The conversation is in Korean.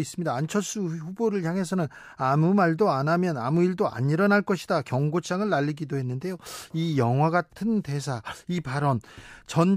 있습니다. 안철수 후보를 향해서는 아무 말도 안 하면 아무 일도 안 일어날 것이다 경고장을 날리기도 했는데요. 이 영화 같은 대사 이 발언 전